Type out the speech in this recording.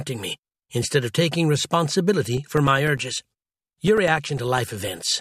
me, instead of taking responsibility for my urges. Your reaction to life events,